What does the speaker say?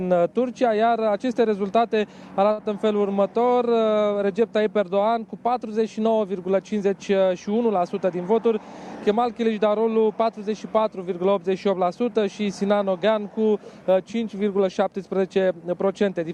Turcia, iar aceste rezultate arată în felul următor, Recep Tayyip Erdogan cu 49,51% din voturi, Kemal Kılıçdaroğlu 4 44,88% și Sinan Ogan cu 5,17%. Uh,